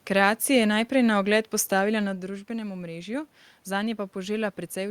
Kreacije je najprej na ogled postavila na družbenem omrežju, zanje pa požela precej